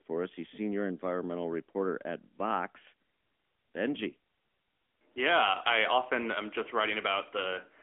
for us. He's senior environmental reporter at Vox. Benji. Yeah, I often am just writing about the